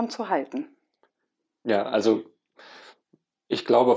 zu halten? Ja, also ich glaube,